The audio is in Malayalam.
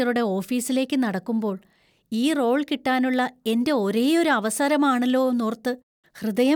ഓഫീസിലേക്ക് നടക്കുമ്പോൾ, ഈ റോള്‍ കിട്ടാനുള്ള എന്‍റെ ഒരേയൊരു അവസരമാണല്ലോന്നോര്‍ത്ത് ഹൃദയം